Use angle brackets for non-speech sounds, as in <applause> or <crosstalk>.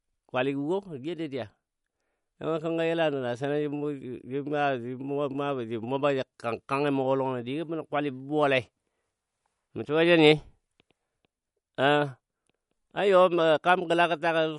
kwali gə wo nən nyio dadiya nəngɔ kənkɔ jə yila nə nasana <unintelligible> ja muba ja kang-kanyi mugo longɔ digɔ bənɔ kwali bə buwa lei mə suwa jeni <hesitation> an you a kaam gəlagə tagii